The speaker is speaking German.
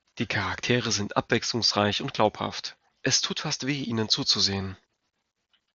Die Charaktere sind abwechslungsreich und glaubhaft. Es tut fast weh, ihnen zuzusehen.